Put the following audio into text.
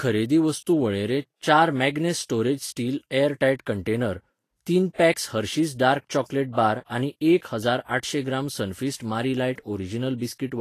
खरेदी वस्तू वळेरेंत चार Magnus storage steel airtight container, तीन packs Hershey's dark chocolate bar आनी एक हजार आठशे gram Sunfeast Marie light original biscuit